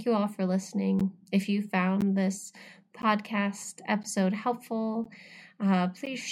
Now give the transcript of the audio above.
you all for listening. If you found this podcast episode helpful, uh, please